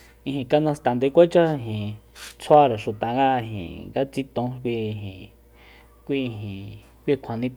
ijin kansta nde kuacha ijin tsjuare xuta nga ijin ngatsiton kui ijin kui ijin kui kjua niton